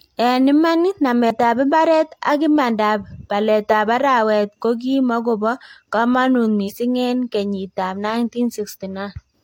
En iman, nameetan imbareet ak imandab baleetab araweet kokimakobo kamanuut missingen kenyiitab 1969